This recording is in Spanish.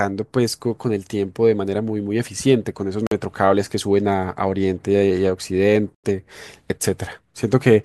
pues co- con el tiempo de manera muy, muy eficiente, con esos metrocables que suben a, a Oriente y a, y a Occidente, etcétera. Siento que,